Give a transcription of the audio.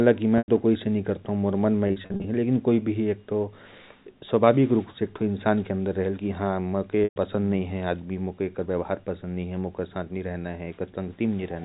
के काम को पसंद नहीं करना, उसकी संगत में रहना पसंद नहीं करना, या उसके द्वारा किए गए किसी काम को पसंद नहीं